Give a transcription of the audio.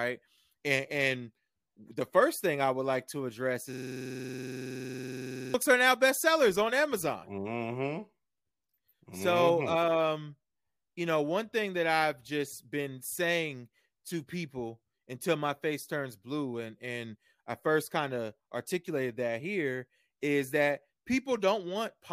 right? And, and the first thing I would like to address is books are now bestsellers on Amazon. Mm-hmm. Mm-hmm. So, um, you know, one thing that I've just been saying to people until my face turns blue, and and I first kind of articulated that here is that people don't want